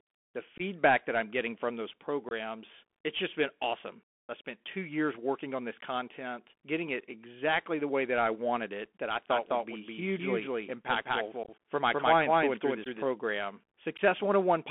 the feedback that I'm getting from those programs, it's just been awesome. I spent two years working on this content, getting it exactly the way that I wanted it, that I thought would be hugely impactful for my clients going through this program.